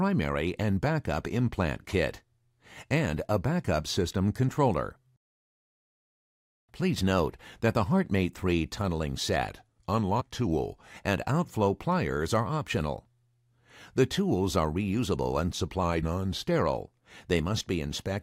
primary and backup implant kit, and a backup system controller. Please note that the HeartMate 3 tunneling set, unlock tool, and outflow pliers are optional. The tools are reusable and supplied non-sterile. They must be inspected,